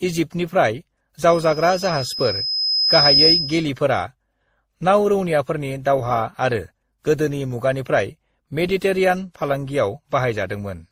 "इजिप्टनिफ्राय, जावजाग्रा जाहाजफोर, गाहायै गेलीफोरा, नावरौनियाफोरनि दावहा आरो गोदोनि मुगानिफ्राय मेडिटेरेनीआन फालांगियाव बाहायजादोंमोन।"